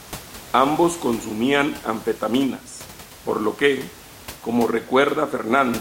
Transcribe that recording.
Ambos consumían anfetaminas, por lo que, como recuerda Fernando,